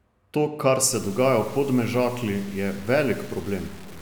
To, kar se dogaja v Podmežakli, je velik problem.